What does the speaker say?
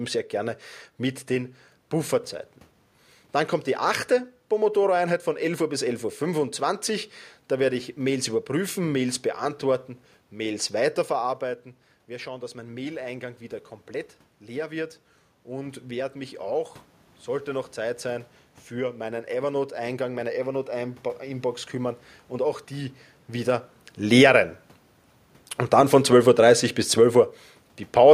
sehr gerne mit den Bufferzeiten. Dann kommt die achte Pomodoro-Einheit von 11 Uhr bis 11.25 Uhr. Da werde ich Mails überprüfen, Mails beantworten, Mails weiterverarbeiten. Wir schauen, dass mein Mail-Eingang wieder komplett leer wird und werde mich auch, sollte noch Zeit sein, für meinen Evernote-Eingang, meine Evernote-Inbox kümmern und auch die wieder lehren. Und dann von 12.30 Uhr bis 12 Uhr die